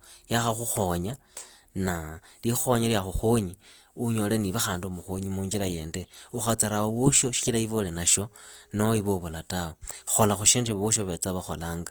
yalhakhukhonya na iwe khandi umukhonyi muunjira yindi. Ukhatsarawa vosho shichira iwe uli nasho noho uvula tawe, kholakhu shindu shya vosho vavetsa vakholanga.